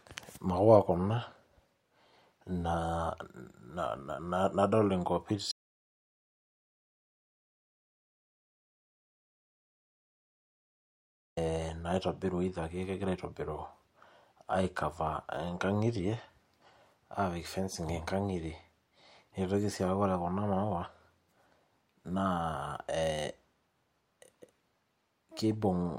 Imaua kuna, nadolita inkopit naitobiru either kegirai aitobiru aikafa inkang'itie aapik fencing inkang'itie. Neitoki sii aaku ore kuna maua, naa keibung'